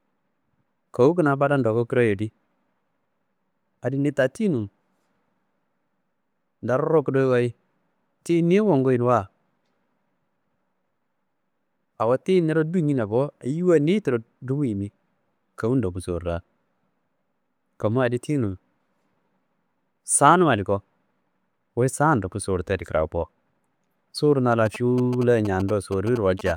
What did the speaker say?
Kowu kuna fadan ndoku kirayo di adi ni ta tiyinum ndarro kudoyi wayi tiyi ni wunkuyi nuwa awo tiyi niro du njina bo. Eyiyiwa niyi tiro dumu yimi kowu ndoku sowura. Komma adi tiyinum, saanummadi ko wuyi sanummadi ndoko sorta kirakuwo. Sor na la fiyuwu layi ñando soriyiro walciya